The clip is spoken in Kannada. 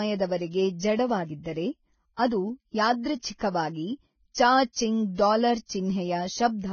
ಸಮಯದವರೆಗೆ ಜಡವಾಗಿದ್ದರೆ, ಅದು ಯಾದೃಚ್ಛಿಕವಾಗಿ 'ಚಾ-ಚಿಂಗ್ ಡಾಲರ್‌ ಚಿಹ್ನೆಯ ಶಬ್ಧ